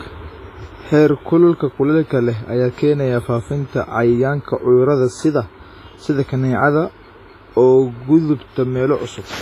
Heerkulka kulaylka leh ayaa keenaya faafinta cayayaanka cudurada sida, sida kaneecada, oo u gudubta meelo cusub.